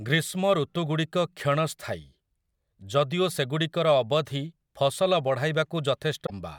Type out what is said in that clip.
ଗ୍ରୀଷ୍ମ ଋତୁଗୁଡ଼ିକ କ୍ଷଣସ୍ଥାୟୀ, ଯଦିଓ ସେଗୁଡ଼ିକର ଅବଧି ଫସଲ ବଢ଼ାଇବାକୁ ଯଥେଷ୍ଟ ଲମ୍ବା ।